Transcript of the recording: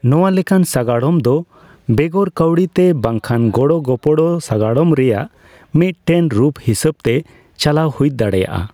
ᱱᱚᱣᱟ ᱞᱮᱠᱟᱱ ᱥᱟᱜᱟᱲᱚᱢ ᱫᱚ ᱵᱮᱜᱚᱨ ᱠᱟᱹᱣᱰᱤ ᱛᱮ ᱵᱟᱝᱠᱷᱟᱱ ᱜᱚᱲᱚᱜᱚᱯᱚᱲᱚ ᱥᱟᱜᱟᱲᱚᱢ ᱨᱮᱭᱟᱜ ᱢᱤᱫᱴᱮᱱ ᱨᱩᱯ ᱦᱤᱥᱟᱹᱵᱛᱮ ᱪᱟᱞᱟᱣ ᱦᱩᱭ ᱫᱟᱲᱮᱭᱟᱜᱼᱟ ᱾